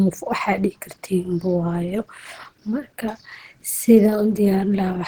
waxaad ikartay inuu buuwaayo. Marka sida undiana waa